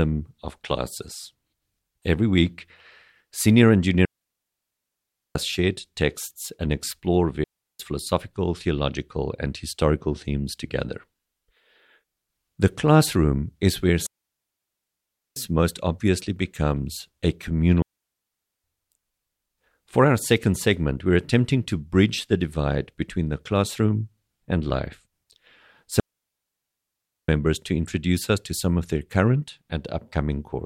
of classes. Every week, senior and junior shared texts and explore various philosophical, theological, and historical themes together. The classroom is where most obviously becomes a communal For our second segment, we're attempting to bridge the divide between the classroom and life. So members to introduce us to some of their current and upcoming